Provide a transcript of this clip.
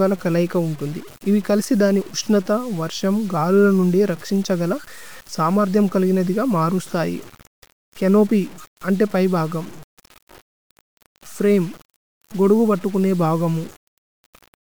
പ്രഏലേച്തിഓന്। സല്വേ, ബേനേ വേനിസ്തി അദ്